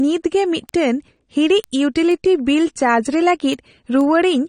ᱱᱤᱛᱜᱮ ᱢᱤᱫᱴᱟᱝ ᱦᱩᱲᱤᱡ utility bill charge ᱨᱮ ᱞᱟᱹᱜᱤᱫ ᱨᱩᱣᱟᱹᱲᱤᱧ